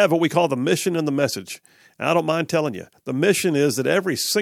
have what we call the mission and the message. And I don't mind telling you, the mission is that every single